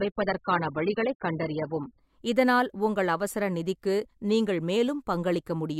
குறைப்பதற்கான வழிகளைக் கண்டறியவும், இதனால் உங்கள் அவசர நிதிக்கு நீங்கள் மேலும் பங்களிக்க முடியும்.